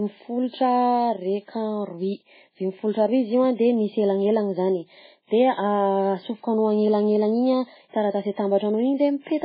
mifolitra raika roy, vy mifolitra roy izy io a de misy elagnelagny zany, de asofoka anao agnelagnelagny igny a taratasy atambatranao igny de mipetaka